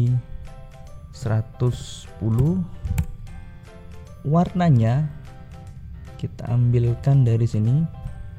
110 warnanya kita ambilkan dari sini